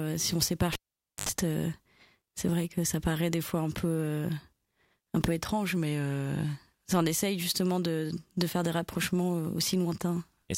euh, si on sépare artiste, c'est vrai que ça paraît des fois un peu, un peu étrange, mais on essaye justement de, de faire des rapprochements aussi lointains. Est-ce